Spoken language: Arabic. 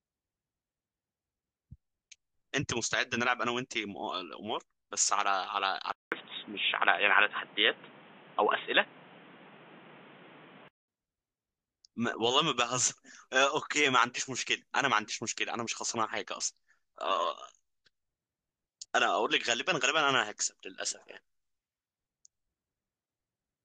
انت مستعد نلعب انا وانت مؤ- قمار بس على على على جيفتس مش على يعني على تحديات او اسئله ما... والله ما بهزر آه، اوكي ما عنديش مشكله انا ما عنديش مشكله انا مش خسران حاجه اصلا آه، انا اقول لك غالبا غالبا انا هكسب للاسف يعني